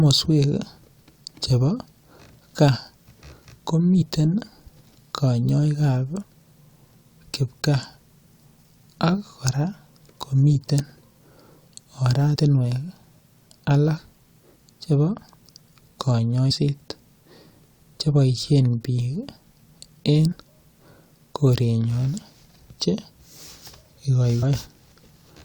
komosuek chebo kaa komiten kanyaikab ka Ako miten oratuniek ih alak chebo kanyaiset chebaisien bik en en korenyon cheikoito ikoin